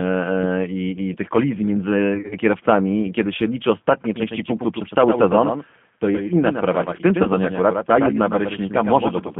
e, e, i, i tych kolizji między kierowcami i kiedy się liczy ostatnie części punktów przez cały sezon, to jest inna sprawa. I w tym sezonie akurat ta jedna Wereśnika może go pozbawić